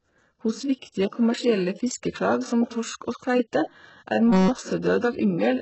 Hos viktige kommersielle fiskeslag som torsk og kveite er massedød av yngel